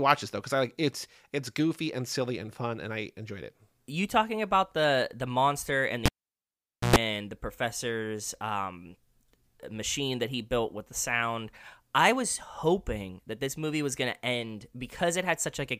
watched this though, because I like it's it's goofy and silly and fun, and I enjoyed it you talking about the the monster and the and the professor's um, machine that he built with the sound. I was hoping that this movie was going to end because it had such like a